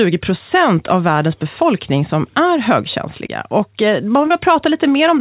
15-20 av världens befolkning som är högkänsliga. Och eh, man vill prata lite mer om